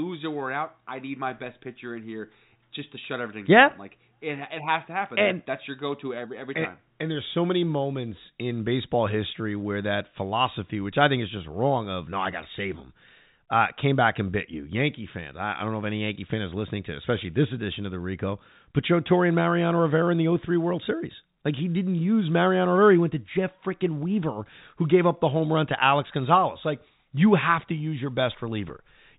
lose or we're out, I need my best pitcher in here just to shut everything yeah. down. Like it, it has to happen. And, that's your go-to every every time. And, and there's so many moments in baseball history where that philosophy, which I think is just wrong, of no, I got to save him uh, came back and bit you. Yankee fans, I, I, don't know if any Yankee fan is listening to, especially this edition of the Rico, but Joe Torre and Mariano Rivera in the 03 World Series. Like he didn't use Mariano Rivera. He went to Jeff freaking Weaver, who gave up the home run to Alex Gonzalez. Like you have to use your best reliever.